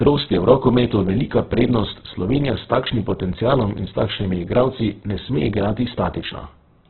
Hitrost je v rokometu velika prednost, Slovenija s takšnim potencialom in s takšnimi igralci ne sme igrati statično.